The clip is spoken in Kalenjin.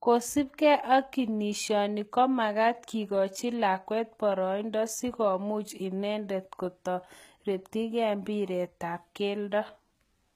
Kosupke ak kinishani ko makat kikochi lakwet paraindo si komukchi inendet kochuturerietap mpiretap keldo